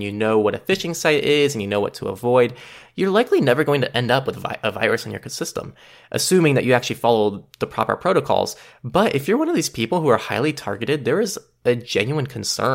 you know what a phishing site is and you know what to avoid, you're likely never going to end up with a virus on your system, assuming that you actually follow the proper protocols. But if you're one of these people who are highly targeted, there is a genuine concern